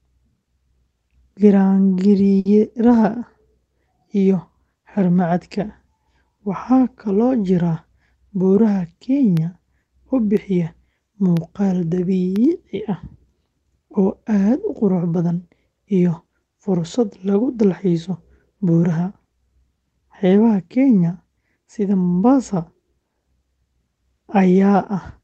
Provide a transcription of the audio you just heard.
giraangiraha, iyo harimacadka. Waxaa kaloo jira Buuraha Kenya oo bixiya muuqaal dabiici ah oo aad u qurux badan iyo fursad lagu dalxiiso buuraha. Xeebaha Kenya sida Mombasa ayaa ah